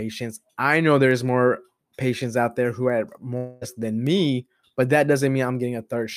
patients. I know there's more patients out there who are at more risk than me, but that doesn't mean I'm getting a third